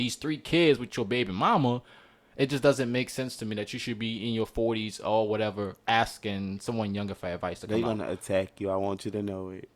these three kids with your baby mama, it just doesn't make sense to me that you should be in your 40s or whatever asking someone younger for advice. They're going to attack you. I want you to know it.